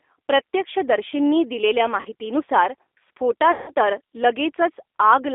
प्रत्यक्षदर्शींनी दिलेल्या माहितीनुसार, स्फोटानंतर लगेचच आग